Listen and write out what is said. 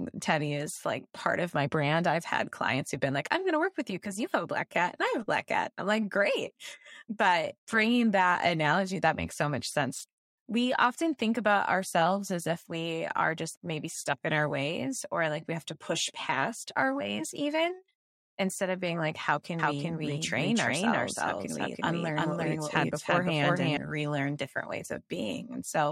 Teddy is like part of my brand. I've had clients who've been like, I'm going to work with you because you have a black cat and I have a black cat. I'm like, great. But bringing that analogy, that makes so much sense. We often think about ourselves as if we are just maybe stuck in our ways or like we have to push past our ways, even instead of being like, how can we retrain ourselves? How can we unlearn what we've had beforehand and relearn different ways of being? And so